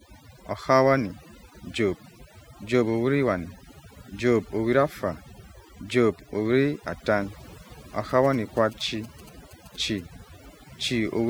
okuabwomi johb johb-owit-wani johb-owit nffa johb-owit-nttan owhani kwa-chi chi chi-owit